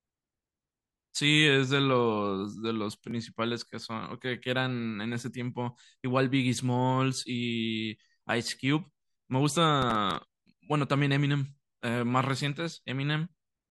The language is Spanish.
sí, es de los de los principales que son, o que, que eran en ese tiempo, igual Biggie Smalls y Ice Cube. Me gusta, bueno, también Eminem, eh, más recientes, Eminem,